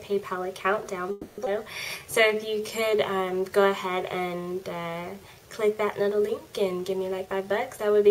PayPal account down below. So if you could um, go ahead and uh, click that little link and give me like five bucks, that would be